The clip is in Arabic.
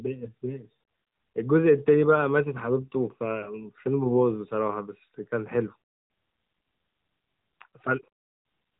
بائس بائس الجزء التاني بقى ماتت حبيبته فالفيلم باظ بصراحة بس كان حلو ف